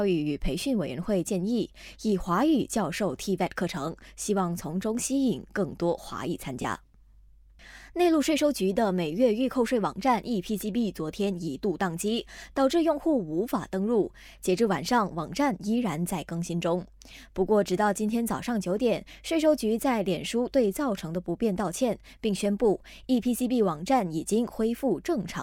育与培训委员会建议以华语教授 TVET 课程，希望从中吸引更多华裔参加。内陆税收局的每月预扣税网站 e p c b 昨天一度宕机，导致用户无法登录。截至晚上，网站依然在更新中。不过，直到今天早上九点，税收局在脸书对造成的不便道歉，并宣布 e p c b 网站已经恢复正常